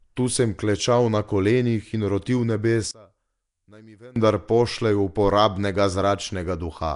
Tu sem klečal na kolenih in rotil nebesa, naj mi vendar pošljejo uporabnega zračnega duha!